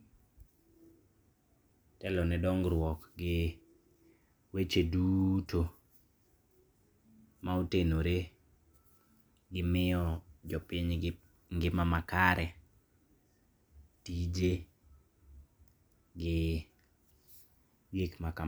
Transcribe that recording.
gitelone dongruok gi weche duto maotenore gimiyo jopinygi ngima makare tije gi gikma